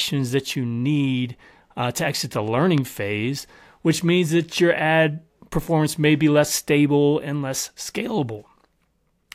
actions that you need uh, to exit the learning phase, which means that your ad performance may be less stable and less scalable.